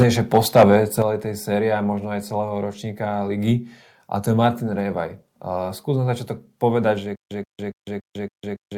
postave celej tej série a možno aj celého ročníka ligy a to je Martin Revaj. Uh, eh, skús na začiatok povedať, že